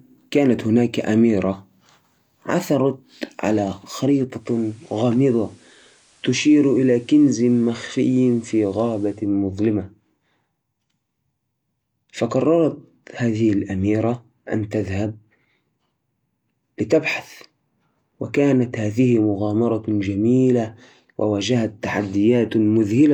كانت هناك أميرة عثرت على خريطة غامضة مخبأة في غرفة المكتبة القديمة. كانت الخريطة تشير إلى مكان بعيد، وكان إنها يحتوى على كنز مفقود منذ قرون. قررت الأميرة الإنطلاق في مغامرة مع اصدقائها، مسلحين بالشجاعة والإرادة. بعد أيام من الرحلة، واجهتهم تحديات وصعوبات، لكنهم